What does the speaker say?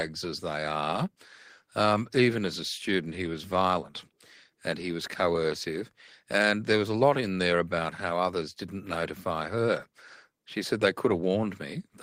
as they are. Um, even as a student, he was violent and he was coercive, and there was a lot in there about how others didn't notify her. She said they could have warned me,